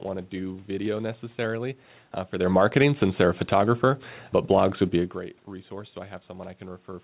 want to do video necessarily uh, for their marketing since they're a photographer, but blogs would be a great resource. So I have someone I can refer